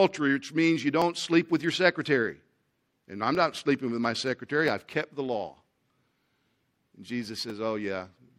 adultery, which means you don't sleep with your secretary. And I'm not sleeping with my secretary, I've kept the law. And Jesus says, Oh, yeah,